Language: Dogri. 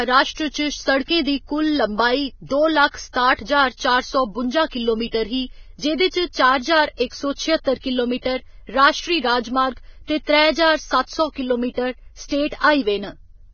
महाराश्ट्र च सड़कें दी कुल लंबाई दो लक्ख सताठ ज्हार चार सौ बुंजा किलोमीटर ही, जेह्‌‌‌दे च चार ज्हार इक सौ छअत्तर किलोमीटर राश्ट्री राजमार्ग ते त्रै ज्हार सत्त सौ किलोमीटर स्टेट हाईवेऽ न।